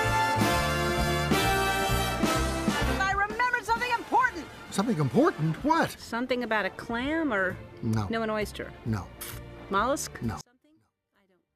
I remembered something important. Something important? What? Something about a clam or. No. No, an oyster. No. Mollusk? No. Something? No. I don't